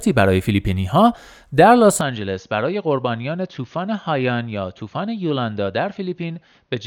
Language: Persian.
برای فیلیپینی ها در لس آنجلس برای قربانیان طوفان هایان یا طوفان یولاندا در فیلیپین به